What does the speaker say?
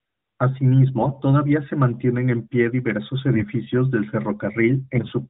Asimismo todavía se mantienen en pie diversos edificios del ferrocarril en su